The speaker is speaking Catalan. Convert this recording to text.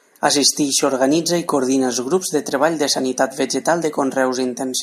Assisteix, organitza i coordina els grups de treball de sanitat vegetal de conreus intensius.